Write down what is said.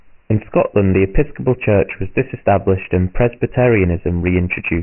In Scotland the Episcopal Church was disestablished and Presbyterianism reintroduced.